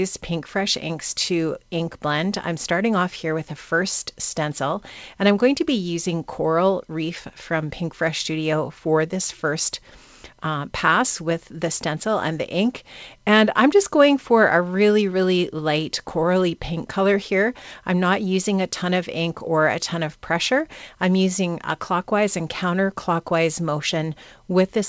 Pink Fresh inks to ink blend. I'm starting off here with a first stencil and I'm going to be using coral reef from Pink Fresh Studio for this first uh, pass with the stencil and the ink. And I'm just going for a really, really light corally pink color here. I'm not using a ton of ink or a ton of pressure. I'm using a clockwise and counterclockwise motion with this